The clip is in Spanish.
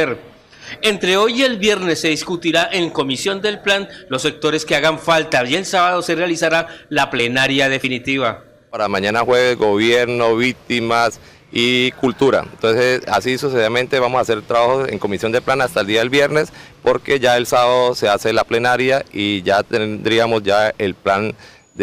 Entre hoy y el viernes se discutirá en comisión del plan los sectores que hagan falta y el sábado se realizará la plenaria definitiva. Para mañana jueves, gobierno, víctimas y cultura. Entonces, así sucesivamente vamos a hacer trabajo en comisión de plan hasta el día del viernes porque ya el sábado se hace la plenaria y ya tendríamos ya el plan de